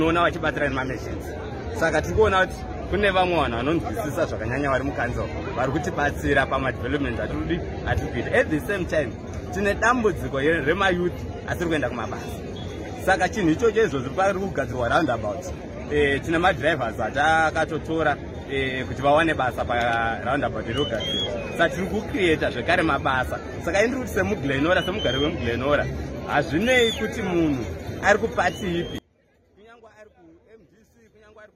unoona vachibatsira nemameshins saka tiri kuona kuti kune vamwe vanhu vanonzwisisa zvakanyanya vari mukanzo vari kutibatsira pamadevelopment atiudi atiri kuita at the same time tine dambudziko remayouth asiri kuenda kumabasa saka chinhu ichocho izvozvi pari kugadzirwa roundabout e, tine madrivers atakatotora e, kuti vawane basa paroundabout iri kugadzirwa saka tiri kucreata zvekare mabasa saka indiri kuti semuglenora semugari wemuglenora hazvinei kuti munhu ari kupati ipi